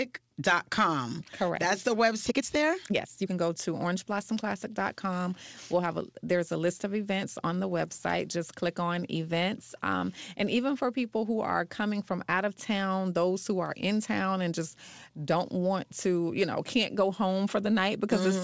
com Correct. That's the website. tickets there? Yes. You can go to orangeblossomclassic.com. We'll have a, there's a list of events on the website. Just click on events. Um, and even for people who are coming from out of town, those who are in town and just don't want to, you know, can't go home for the night because mm-hmm. there's